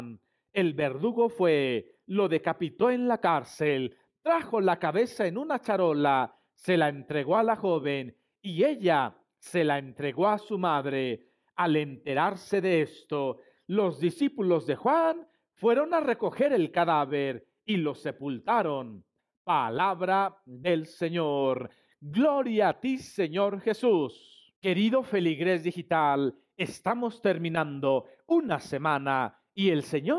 El verdugo fue lo decapitó en la cárcel, trajo la cabeza en una charola, se la entregó a la joven y ella se la entregó a su madre. Al enterarse de esto, los discípulos de Juan fueron a recoger el cadáver y lo sepultaron. Palabra del Señor. Gloria a ti, Señor Jesús. Querido Feligrés Digital, estamos terminando una semana y el